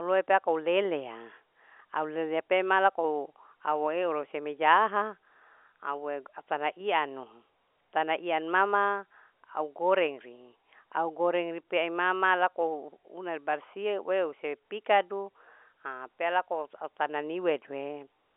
loi au loi auhi audina usana audina usana pema au gorenga au gorenga ape e mama lako lo iyai aloy pa la koi leleya au leleya pe ema lako au eu semejahaha aue au atara iyanu au tana iyan mama au goreng ri. au goreng pe mama lako una barsih. weu se pikadu ha peelako au tana niwedue.